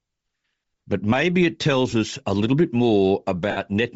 But maybe it tells us a little bit more about